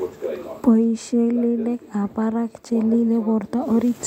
Poishe lilek ap parak chelile porto orit.